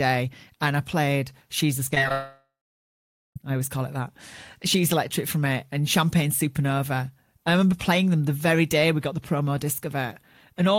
day, and I played She's a Scale I always call it that. She's Electric from it and Champagne Supernova. I remember playing them the very day we got the promo disc of it and all